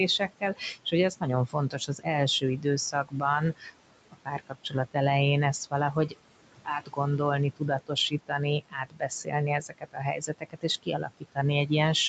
és hogy ez nagyon fontos az első időszakban, a párkapcsolat elején ezt valahogy átgondolni, tudatosítani, átbeszélni ezeket a helyzeteket, és kialakítani egy ilyen